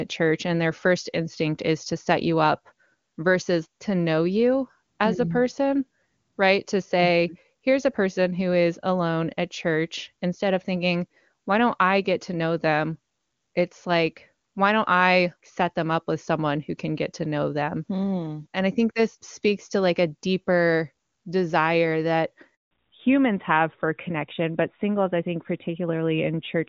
at church and their first instinct is to set you up versus to know you as mm-hmm. a mm. person, right? To say, mm-hmm. here's a person who is alone at church instead of thinking, why don't I get to know them? It's like, why don't I set them up with someone who can get to know them? Mm. And I think this speaks to like a deeper desire that humans have for connection, but singles, I think, particularly in church